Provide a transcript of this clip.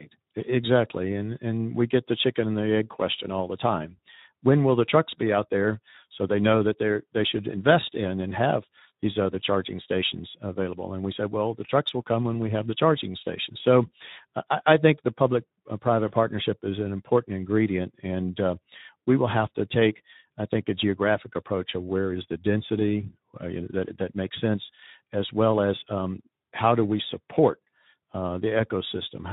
Exactly, and and we get the chicken and the egg question all the time when will the trucks be out there so they know that they they should invest in and have these other charging stations available and we said well the trucks will come when we have the charging stations so i, I think the public uh, private partnership is an important ingredient and uh, we will have to take i think a geographic approach of where is the density uh, you know, that, that makes sense as well as um, how do we support uh, the ecosystem?